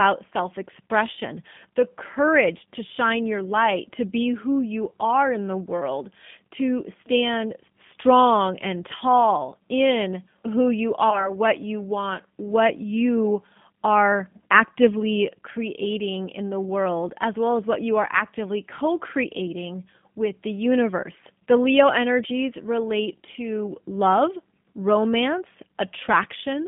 about self expression, the courage to shine your light, to be who you are in the world, to stand strong and tall in who you are, what you want, what you are actively creating in the world, as well as what you are actively co creating with the universe. The Leo energies relate to love, romance, attraction